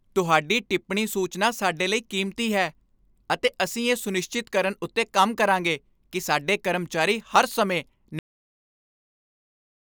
ਤੁਹਾਡੀ ਟਿੱਪਣੀ ਸੂਚਨਾ ਸਾਡੇ ਲਈ ਕੀਮਤੀ ਹੈ, ਅਤੇ ਅਸੀਂ ਇਹ ਸੁਨਿਸ਼ਚਿਤ ਕਰਨ ਉੱਤੇ ਕੰਮ ਕਰਾਂਗੇ ਕਿ ਸਾਡੇ ਕਰਮਚਾਰੀ ਹਰ ਸਮੇਂ